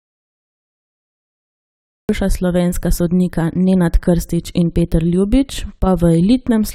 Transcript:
najboljša slovenska sodnika Nenad Krstič in Peter Ljubič pa v elitnem